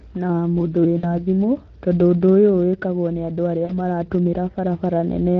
na mũndũ wĩ thimũ tondũ ũndũ ũyũ wĩkagwo nĩ andũ arĩa maratũmĩra barabara ya nene